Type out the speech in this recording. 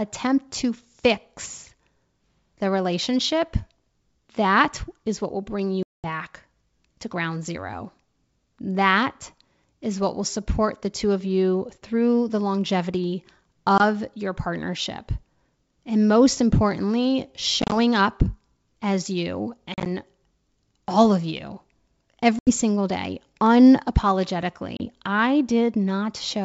attempt to fix the relationship, that is what will bring you back to ground zero. That is what will support the two of you through the longevity of your partnership. And most importantly, showing up as you and all of you every single day, unapologetically. I did not show